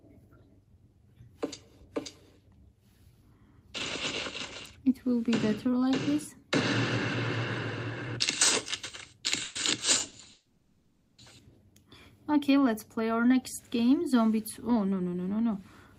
will be better like this okay let's play our next game zombie oh no no no no no